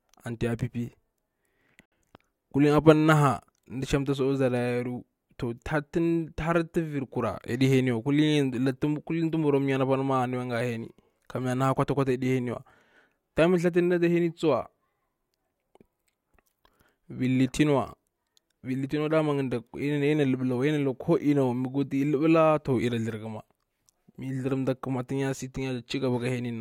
anta ya pipi, kulin apa na ha dan nda shamtasi akwa zara yaru, to ta tan har tu vi kura ya ɗi hen wa, kulini tu mbru kwa nyani ka ma ana yakwa nga heni kam yar naha kwata kwata ya ɗi henwa, time thatuna a ta heni tsuwa, vir litinwa vir litinwa dama ya ɗe na lukwa ku ina wa, mi liɓela tu ira tharƙama, mi tharam takama tan ya chi gaba ka henina.